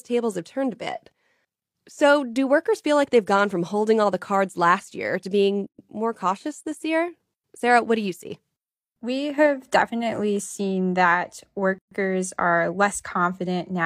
tables have turned a bit. So, do workers feel like they've gone from holding all the cards last year to being more cautious this year? Sarah, what do you see? We have definitely seen that workers are less confident